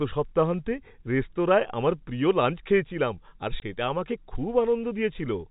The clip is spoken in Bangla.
সপ্তাহান্তে রেস্তোরাঁয় আমার প্রিয় লাঞ্চ খেয়েছিলাম আর সেটা আমাকে খুব আনন্দ দিয়েছিল।